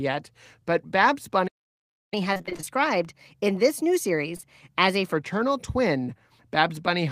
yet, but Babs Bunny has been described in this new series as a fraternal twin. Babs Bunny